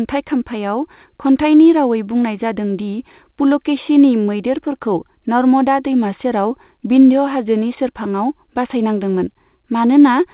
अन्थाइ खाम्फायाव खन्थाइनि रावै बुंनाय जादों दि पुलकेशीनि मैदेरफोरखौ नर्मदा दैमा सेराव विन्ध्य हाजोनि सेरफाङाव बासायनांदोंमोन, मानोना